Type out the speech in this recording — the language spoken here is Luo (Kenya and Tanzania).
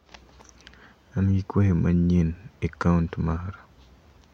An gi kwayo manyien e kaunt mara.